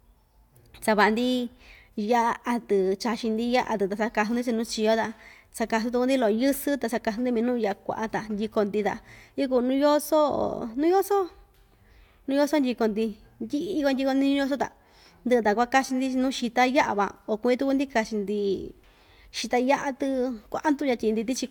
savaꞌa‑ndi yaꞌa‑tɨ chaxin‑ndi yaꞌa‑tɨ ta sakasu‑ndi chiꞌin nuu chiyo ta sakasɨn tuku‑ndi loꞌo yɨsɨ ta sakasu‑ndi minuu yaꞌa kuaꞌa ta ndɨko‑ndi ta ikuu nuu yoso oo nuu yoso nuyoso ndyɨko‑ndi ndyɨꞌɨ kua ndɨkɨ‑ndi nuu yoso ta ndɨꞌɨ ta kua‑kachi‑ndi nuu xita yaꞌa van o kuñi tuku‑ndi kachi‑ndi xita yaꞌa‑tɨ kuaꞌa ndutya tyiꞌi‑ndi tichi